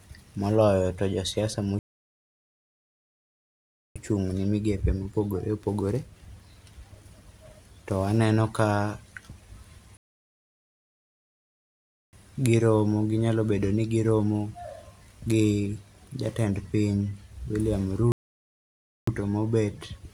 moloyo to josiasa mochung'ne migepe mopogore opogore to aneno ka giromo, ginyalo bedo ni giromo gi jatend piny William Ruto mobet